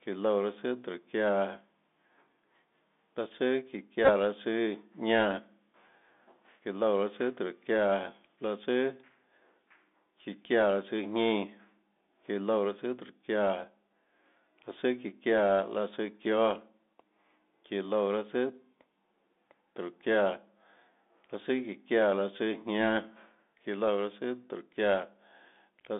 iã loúã raâ tsùà tóhåçiáã raâ tsùà çiã çiáã raâ tsùâ ñánã, iã loúã raâ tsùà tóhåçiáã raâ tsùà çiã çiáã raâ tsùâ jñínã, iã loúã raâ tsùà tóhåçiáã raâ tsùà çiã çiáã raâ tsùâ çióâ, iã loúã raâ tsùà tóhåçiáã raâ tsùà çiã çiáã raâ tsùâ jñánâ, iã loúã raâ tsùà tóhåçiáã raâ